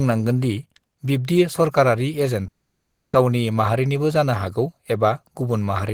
बुंनांगोनदि बिब्दि सरकारारि एजेन्टआ गावनि माहारिनिबो जानो हागौ एबा गुबुन